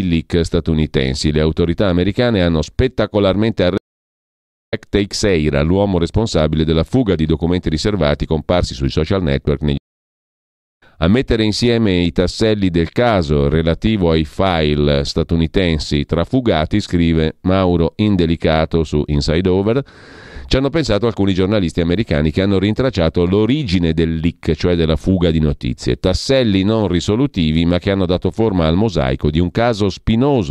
leak statunitensi? Le autorità americane hanno spettacolarmente Jack Teixeira, l'uomo responsabile della fuga di documenti riservati comparsi sui social network negli a mettere insieme i tasselli del caso relativo ai file statunitensi trafugati, scrive Mauro Indelicato su Inside Over. Ci hanno pensato alcuni giornalisti americani che hanno rintracciato l'origine del leak, cioè della fuga di notizie, tasselli non risolutivi ma che hanno dato forma al mosaico di un caso spinoso